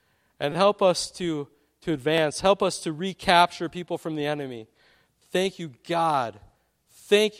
And help us to, to advance, help us to recapture people from the enemy. Thank you, God. Thank